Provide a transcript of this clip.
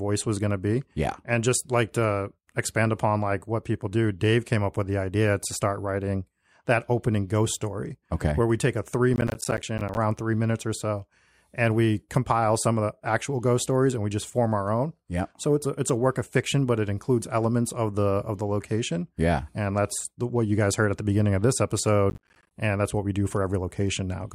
voice was going to be. Yeah. And just like to expand upon like what people do, Dave came up with the idea to start writing that opening ghost story. Okay. Where we take a three minute section, around three minutes or so, and we compile some of the actual ghost stories and we just form our own. Yeah. So it's a it's a work of fiction, but it includes elements of the of the location. Yeah. And that's the, what you guys heard at the beginning of this episode, and that's what we do for every location now